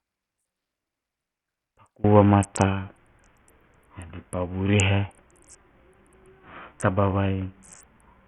paku vamata ean re pa vuriha a taba vai